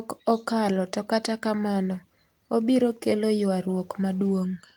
okalo to kata kanmano obiro kelo ywaruok maduong'